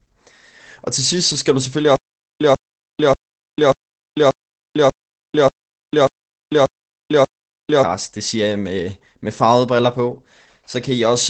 Og til sidst så skal du selvfølgelig podcast, det siger jeg med, med farvede briller på, så kan I også